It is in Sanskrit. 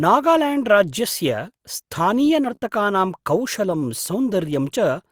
नागाल्याण्ड्राज्यस्य स्थानीयनर्तकानां कौशलं सौन्दर्यं च